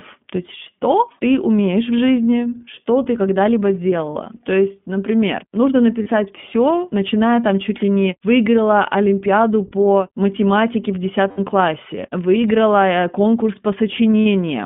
То есть, что ты умеешь в жизни, что ты когда-либо делала. То есть, например, нужно написать все, начиная там чуть ли не выиграла Олимпиаду по математике в 10 классе, выиграла э, конкурс по сочинениям,